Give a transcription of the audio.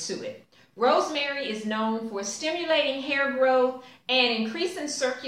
to it. Rosemary is known for stimulating hair growth and increasing